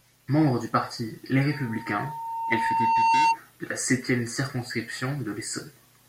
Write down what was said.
Membre du parti Les Républicains, elle fut députée de la septième circonscription de l'Essonne.